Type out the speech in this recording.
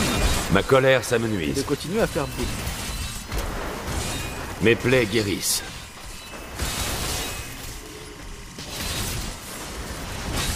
Ma colère ça s'amenuise. Et de continuer à faire boum. Mes plaies guérissent.